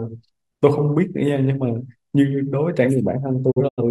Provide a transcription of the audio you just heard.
tôi không biết nữa nha nhưng mà như đối với trải nghiệm bản thân tôi là tôi